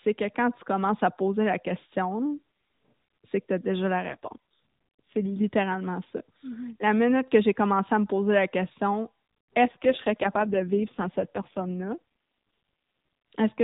c'est que quand tu commences à poser la question, c'est que tu as déjà la réponse. C'est littéralement ça. Mmh la minute que j'ai commencé à me poser la question, est-ce que je serais capable de vivre sans cette personne-là? Est-ce que